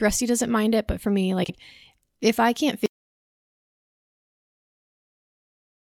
rusty doesn't mind it but for me like if I can't